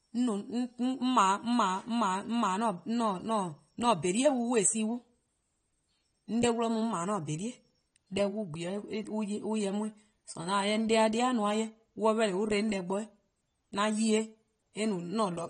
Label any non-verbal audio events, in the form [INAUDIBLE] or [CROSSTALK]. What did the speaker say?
'on [HESITATION] [HESITATION] 'ble 'an :bhorlie: dee see. 'On 'de 'wluh-an 'on 'on 'ble-an-a'a: :bhorlie'. Deh-a :gwiele' [HESITATION] an ya-eh 'on 'weh, sonetime 'on 'de-a 'de-di'-a ;jeh an dbo 'on deh bo 'weh 'an 'ye-eh eh [HESITATION] 'an